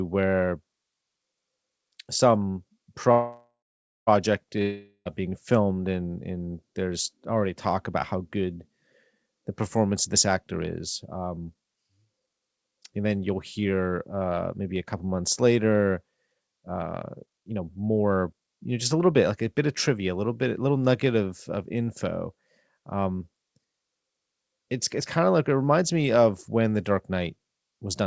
where some project being filmed and and there's already talk about how good the performance of this actor is um, and then you'll hear uh, maybe a couple months later uh, you know more you know just a little bit like a bit of trivia a little bit a little nugget of of info um it's it's kind of like it reminds me of when the dark knight was done